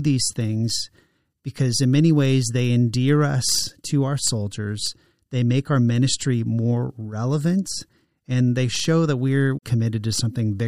these things because in many ways they endear us to our soldiers, they make our ministry more relevant, and they show that we're committed to something